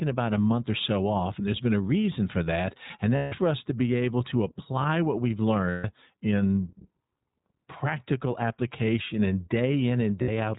about a month or so off, and there's been a reason for that. And for us to be able to apply what we've learned in practical application and day in and day out